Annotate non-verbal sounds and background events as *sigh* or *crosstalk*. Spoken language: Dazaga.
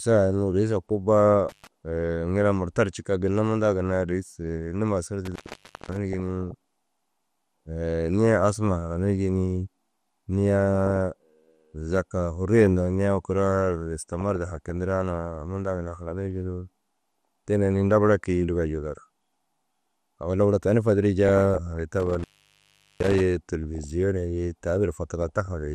sa ai unnu raisa kubbaa *hesitation* ŋila murta ru cikaa ginna mundaa ginna rêis *hesitation* nima suru haranirig ni. Nii asuma haranirig ni. Niyaa zaka furuye ndaa niya kuraar istimar du hakindiraa na mundaa ginna hanirig ni. Te ni labara kîyuurigaa jillar. Awinni mura tani fadiriijaa ina ta ye têlbiziya ye tayii duro fatigaa ta fadirii